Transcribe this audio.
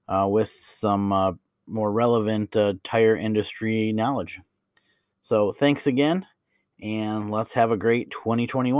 uh, with some uh, more relevant uh, tire industry knowledge. So thanks again, and let's have a great 2021.